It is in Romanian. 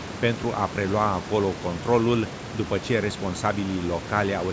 pentru a prelua acolo controlul, după ce responsabilii locale au